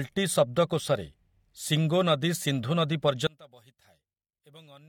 ବାଲ୍ଟି ଶବ୍ଦକୋଷରେ, ଶିଙ୍ଗୋ ନଦୀ ସିନ୍ଧୁ ନଦୀ ପର୍ଯ୍ୟନ୍ତ ବହିଥାଏ ଏବଂ ଅନ୍ୟ